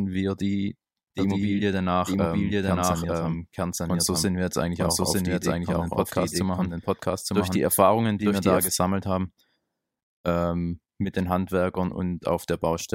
wir die, die Immobilie danach ähm, kernsaniert haben. Und so sind wir jetzt eigentlich auch auf die Idee gekommen, den Podcast zu machen. Durch die Erfahrungen, die wir da gesammelt haben, ähm, mit den Handwerkern und auf der Baustelle,